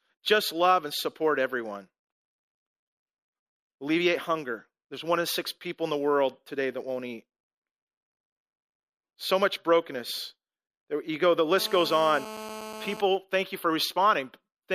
Just love and support everyone. Alleviate hunger. There's one in six people in the world today that won't eat. So much brokenness, you ego, the list goes on. People, thank you for responding.